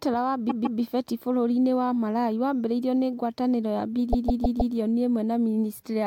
wa BEFIT bũrũri-inĩ wa Malawi wambĩrĩirio nĩ ngwatanĩro ya billion ĩmwe na Ministry ya